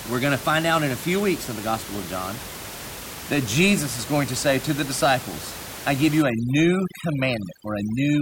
We're going to find out in a few weeks in the Gospel of John that Jesus is going to say to the disciples, I give you a new commandment or a new